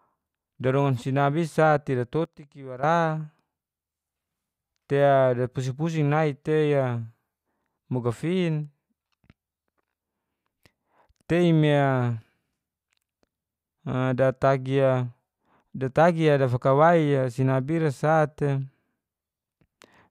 Darongar sinabi i sa te datotik i wa ra te a dapusing pusing nai te a mo gafin tei me a a datagi a datagi a dafakawai a sinabi ira sa te